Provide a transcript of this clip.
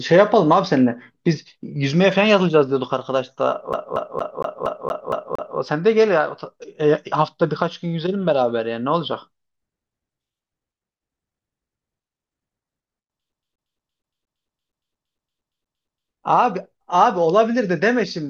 Şey yapalım abi seninle. Biz yüzmeye falan yazılacağız diyorduk arkadaş da. O, Sen de gel ya. O ta- e, hafta birkaç gün yüzelim beraber ya. Ne olacak? Abi abi olabilir de deme şimdi.